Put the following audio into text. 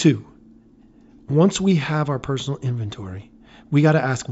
two, once we have our personal inventory, we got to ask